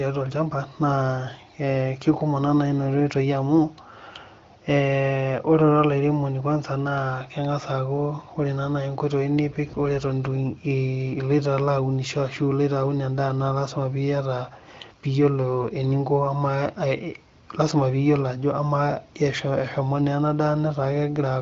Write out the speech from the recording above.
tiatu olchampa, naa keikumok naa naji nena oitoi amu, kengas aaku ore ira oliaremoni ore naji nkoitoi nipik iloto aunisho, ashu iloto aun endaa naa lasima pee iyiolo ajo eshomo naa ena daa netaa kegira